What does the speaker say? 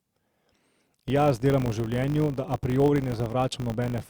Jaz delam v življenju, da apriori ne zavračam nobene